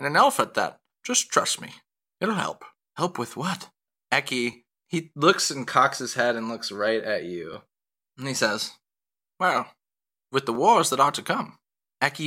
And an elf at that. Just trust me. It'll help. Help with what? Eki, he looks and cocks his head and looks right at you. And he says, Well, with the wars that are to come, Eki, you